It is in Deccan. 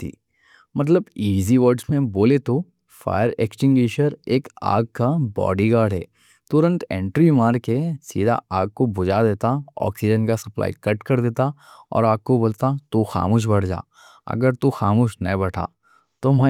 مطلب ایزی ورڈز میں بولے تو فائر ایکسٹنگِشَر ایک آگ کا باڈی گارڈ ہے۔ تورَنت انٹری مار کے سیدھا آگ کو بجھا دیتا۔ آکسیجن کا سپلائی کٹ کر دیتا اور آگ کو بولتا: تو خاموش بجھ جا، تو میں